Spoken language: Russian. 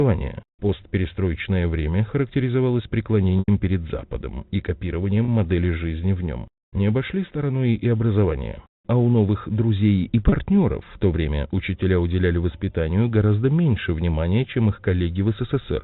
образования. Постперестроечное время характеризовалось преклонением перед Западом и копированием модели жизни в нем. Не обошли стороной и образование а у новых друзей и партнеров в то время учителя уделяли воспитанию гораздо меньше внимания, чем их коллеги в СССР.